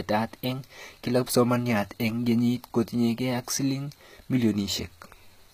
kabetet eng kila kipsomaniat eng kenyit kongetee siling millonishek